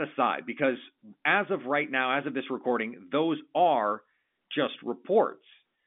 aside because as of right now, as of this recording, those are just reports.